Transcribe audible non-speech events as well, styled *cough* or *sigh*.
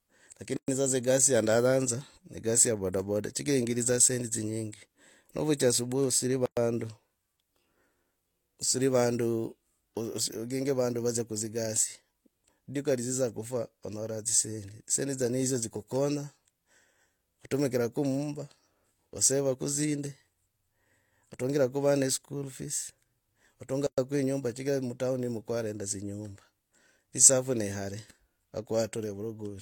Lakini sasa egasi ya ndayanza. negasi ya bodaboda chigira yingiritsa dzisendi dzinyingi novecha asubuhi. Osiri vandu. osiri vandu oginge vandu vadzia kuzigasi lidiku lidza kufa onyora dzisengi. dzisengi dzana hizo zikukonya kutumikirako mumba. Osevako dzingi. Otungirako vana *hesitation* school fees. otungako inyumba chigira mutown humu kwarenta dzinyumba. reserve ni yare. wa kwa tura evurogori.